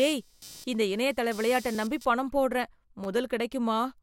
டேய். இந்த இணையதள விளையாட்டை நம்பி பணம் போடறேன். முதல் கிடைக்குமா!